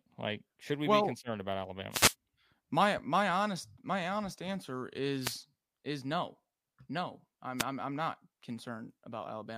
Like, should we well, be concerned about Alabama? My my honest my honest answer is is no, no. I'm I'm I'm not concerned about Alabama